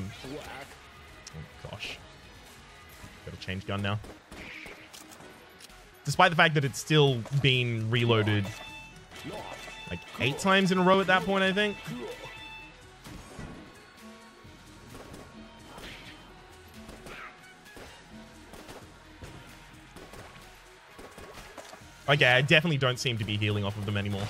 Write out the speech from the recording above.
Oh, gosh. Gotta change gun now. Despite the fact that it's still been reloaded like eight times in a row at that point, I think. Okay, I definitely don't seem to be healing off of them anymore.